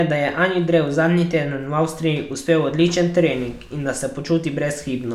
da je Ani Drev zadnji teden v Avstriji uspel odličen trening in da se počuti brezhibno.